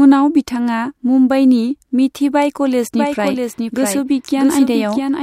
उनाव बिथाङा मुंबाईनि मिठीबाई कलेजनिफ्राय गोसोबिगियान आयदायाव